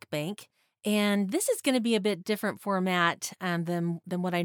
Brockbank, and this is going to be a bit different format um, than, than what I